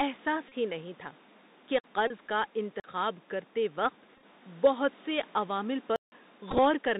احساس ہی نہیں تھا کہ قرض کا انتخاب کرتے وقت بہت سے عوامل پر غور کرنا